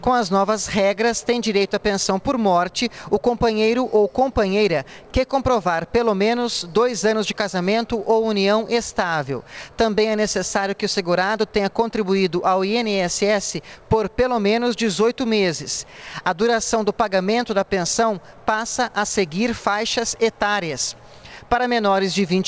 Com as novas regras, tem direito à pensão por morte o companheiro ou companheira que comprovar pelo menos dois anos de casamento ou união estável. Também é necessário que o segurado tenha contribuído ao INSS por pelo menos 18 meses. A duração do pagamento da pensão passa a seguir faixas etárias. Para menores de 21